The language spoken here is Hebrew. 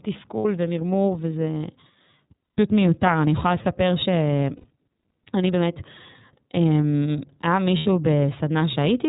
תסכול ומרמור, וזה פשוט מיותר. אני יכולה לספר שאני באמת... Um, היה מישהו בסדנה שהייתי